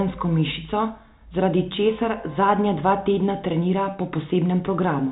mišico, zaradi česar zadnja dva tedna trenira po posebnem programu.